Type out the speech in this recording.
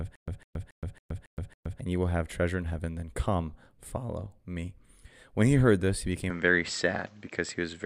and you will have treasure in heaven. Then come, follow me. When he heard this, he became very sad because he was very